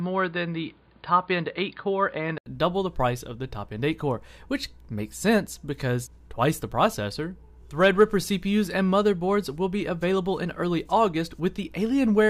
more than the top end 8 core and double the price of the top end 8 core, which makes sense because twice the processor. Threadripper CPUs and motherboards will be available in early August with the Alienware